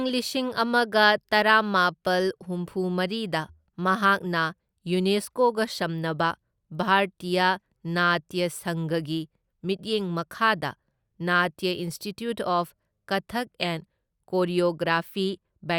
ꯂꯤꯁꯤꯡ ꯑꯃꯒ ꯇꯔꯥꯃꯥꯄꯜ ꯍꯨꯝꯐꯨꯃꯔꯤꯗ ꯃꯍꯥꯛꯅ ꯌꯨꯅꯦꯁꯀꯣꯒ ꯁꯝꯅꯕ ꯚꯥꯔꯇ꯭ꯌꯥ ꯅꯥꯇ꯭ꯌ ꯁꯪꯘꯒꯤ ꯃꯤꯠꯌꯦꯡ ꯃꯈꯥꯗ Natya institute of Kathak and choreography,